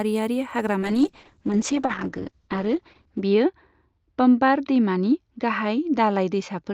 माहारियारि हाग्रामानि मोनसे बाहागो आरो बेयो पम्बार दैमानि गाहाय दालाय दैसाफोरनि